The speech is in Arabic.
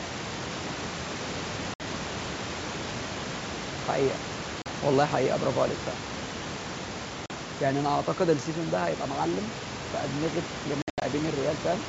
حقيقه والله حقيقه برافو عليك فعلا يعني انا اعتقد السيزون ده هيبقى معلم في ادمغه جميع لاعبين الريال فاهم